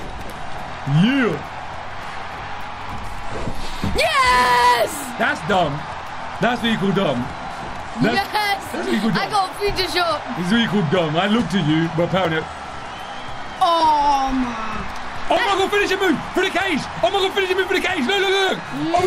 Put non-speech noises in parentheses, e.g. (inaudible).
(laughs) yeah! Yes! That's dumb. That's what you call dumb. That's, yes! That's what you call dumb. I got Future Shock. This is what you call dumb. I looked at you, but apparently... Oh, my... Oh my god, finish it move for the cage! Oh my god, finish it move for the cage! Look, look, look! Oh,